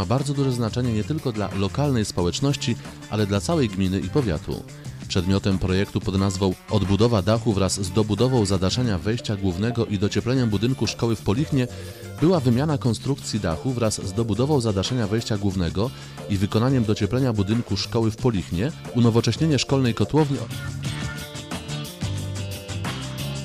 bardzo duże znaczenie nie tylko dla lokalnej społeczności, ale dla całej gminy i powiatu. Przedmiotem projektu pod nazwą Odbudowa dachu wraz z dobudową zadaszenia wejścia głównego i dociepleniem budynku szkoły w Polichnie była wymiana konstrukcji dachu wraz z dobudową zadaszenia wejścia głównego i wykonaniem docieplenia budynku szkoły w Polichnie, unowocześnienie szkolnej kotłowni.